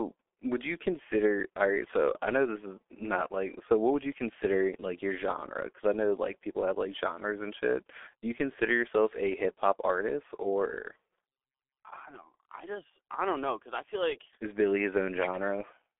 would you consider all right so i know this is not like so what would you consider like your genre because i know like people have like genres and shit do you consider yourself a hip-hop artist or i don't i just i don't know because i feel like is billy his own genre